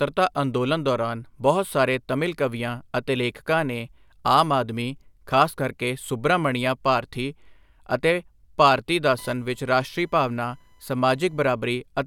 ਅੰਦੋਲਨ ਦੌਰਾਨ, ਬਹੁਤ ਸਾਰੇ ਤਮਿਲ ਕਵੀਆਂ ਅਤੇ ਲੇਖਕਾਂ ਨੇ ਆਮ ਆਦਮੀ, ਖਾਸ ਕਰਕੇ ਸੁਬਰਾਮਣੀਆ ਭਾਰਥੀ ਅਤੇ ਭਾਰਤੀਦਾਸਨ ਵਿੱਚ ਰਾਸ਼ਟਰੀ ਭਾਵਨਾ, ਸਮਾਜਿਕ ਬਰਾਬਰੀ